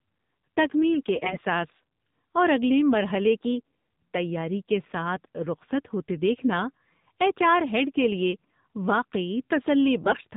تکمیل کے احساس اور اگلے مرحلے کی تیاری کے ساتھ رخصت ہوتے دیکھنا ایچ آر ہیڈ کے لیے واقعی تسلی بخش